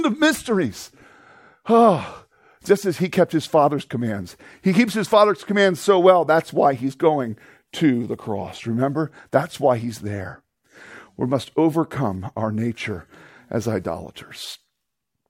of mysteries. Oh, just as he kept his father's commands. He keeps his father's commands so well, that's why he's going to the cross. Remember? That's why he's there we must overcome our nature as idolaters.